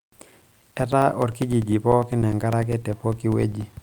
etaa olkijiji pooki enkare ake tepooki wueji